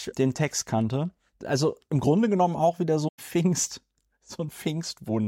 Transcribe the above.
den Text kannte. Also im Grunde genommen auch wieder so Pfingst, so ein Pfingstwunder.